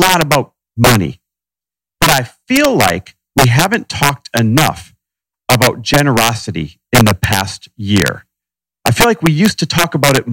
about money, but I feel like we haven't talked enough about generosity in the past year. I feel like we used to talk about it